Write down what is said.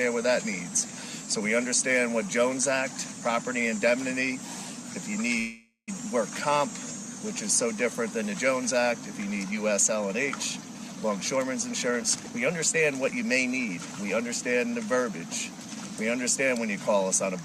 what that needs. So we understand what Jones Act, property indemnity, if you need work comp, which is so different than the Jones Act, if you need USL and H, longshoremen's insurance, we understand what you may need. We understand the verbiage. We understand when you call us on a